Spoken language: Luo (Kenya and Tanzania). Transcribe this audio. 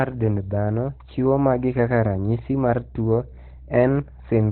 mar dend dhano chiwo magi kaka ranyisi mar tuo N